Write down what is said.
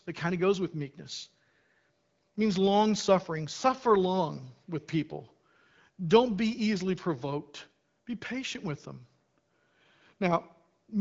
that kind of goes with meekness. It means long suffering. Suffer long with people. Don't be easily provoked. Be patient with them. Now,